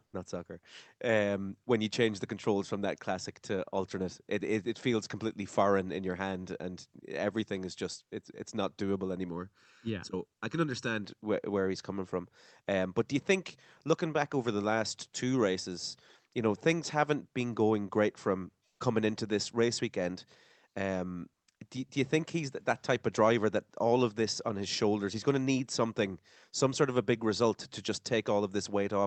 not soccer. Um, when you change the controls from that classic to alternate, it, it, it feels completely foreign in your hand, and everything is just it's it's not doable anymore. Yeah. So I can understand wh- where he's coming from, um, but do you think looking back over the last two races, you know, things haven't been going great from coming into this race weekend? Um, do, do you think he's that, that type of driver that all of this on his shoulders? He's going to need something, some sort of a big result to just take all of this weight off